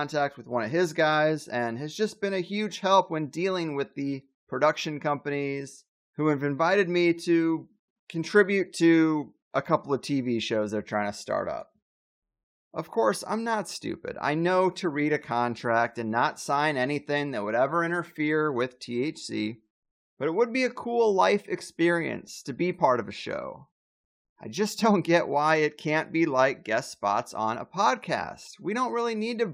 contact with one of his guys and has just been a huge help when dealing with the production companies who have invited me to contribute to a couple of TV shows they're trying to start up. Of course, I'm not stupid. I know to read a contract and not sign anything that would ever interfere with THC, but it would be a cool life experience to be part of a show. I just don't get why it can't be like guest spots on a podcast. We don't really need to